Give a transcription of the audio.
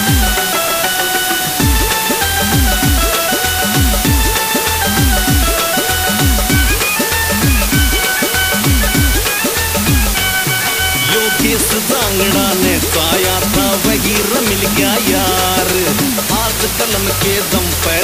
किस जांगड़ा ने चाया था वही रमिल गया यार आज कलम के दम पे